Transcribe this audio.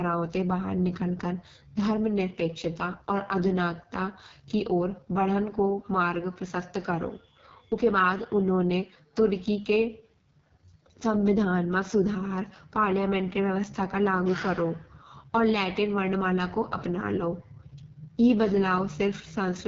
ते बाहर निकल कर धर्म निरपेक्षता और आधुनिकता की ओर बढ़न को मार्ग प्रशस्त करो। उके बाद उन्होने तुर्की के संविधान मा सुधार पार्लियामेंटरी व्यवस्था को लागू करो। और लातिन वर्णमाला को अपनालाओ। ई बदलाव सिर्फ सांस्कृतिक